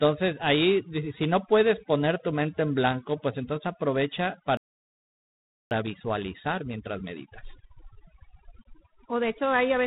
Entonces ahí, si no puedes poner tu mente en blanco, pues entonces aprovecha para visualizar mientras meditas. O de hecho hay a